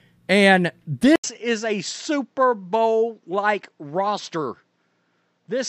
and this is a Super Bowl like roster. This